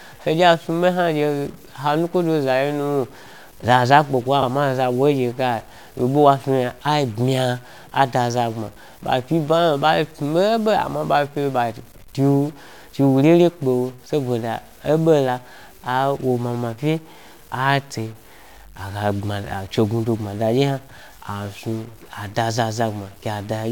heɗye a snu’ ɓe hna, ɗɓye ha nukodo’ za yi noo-zaza kpe kon amma eza ɓwa ye ɗye kai, ɗye ɓe wa snu yne a ɓmya-ada aza gbma ɓa fi ba hudo ɓa snu ɓe ɓen, amma ɓa fyo ɓa tiwu, tiwurere kpe wo, saboda e ɓela awo mama fye atsi aga gbmada, a chegnudo gbma da, ɗye hwa a snu ada za za gbma ke a da he